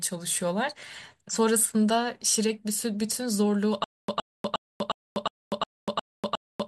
çalışıyorlar. Sonrasında Şirek bütün, bütün zorluğu